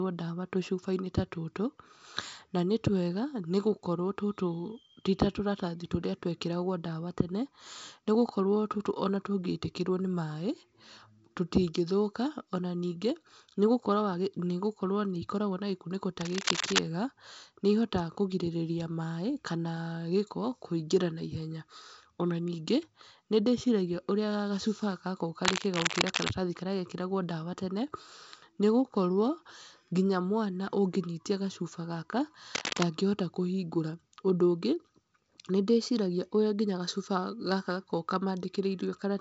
ndawa tũcuba-inĩ ta tũtũ, na nĩ twega, nĩ gũkorwo tũtũ ti tatũratathi tũrĩa twekĩragwo ndawa tene, nĩ gũkorwo tũtũ ona tũngĩitĩkĩrwo nĩ maĩ tũtingĩthũka, ona ningĩ, nĩgũkorwo nĩgũkorwo nĩ ikoragwo na gĩkunĩko ta gĩkĩ kĩega, nĩ ihotaga kũgirĩrĩria maĩ kana gĩko kũingĩra naihenya, ona ningĩ, nĩndĩciragia ũrĩa gacuba gaka gakoragwo karĩ kega gukĩra karatathi karĩa gekagĩrwo ndawa tene, nĩ gũkorwo nginya mwana ũngĩnyitia gacuba gaka ndagĩhota kũhingũra. Ũndũ ũngĩ, nĩ ndĩciragia ũrĩa nginya gacuba gaka gaka gakoragwo kamandĩkĩrĩirio